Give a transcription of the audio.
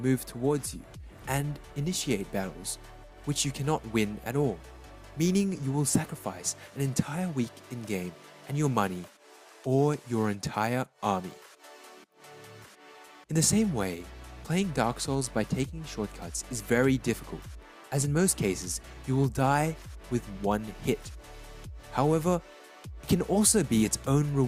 move towards you and initiate battles, which you cannot win at all, meaning you will sacrifice an entire week in game and your money or your entire army. In the same way, playing Dark Souls by taking shortcuts is very difficult, as in most cases, you will die with one hit. However, it can also be its own